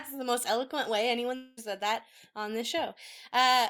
the most eloquent way anyone's said that on this show. Uh,